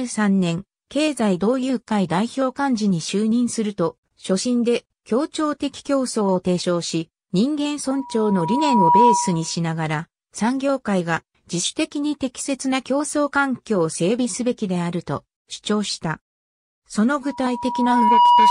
年、経済同友会代表幹事に就任すると、初心で協調的競争を提唱し、人間尊重の理念をベースにしながら、産業界が自主的に適切な競争環境を整備すべきであると主張した。その具体的な動きとし